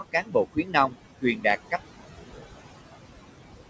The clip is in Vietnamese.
cán bộ khuyến nông truyền đạt cách thức chăm sóc nên vườn cây sinh trưởng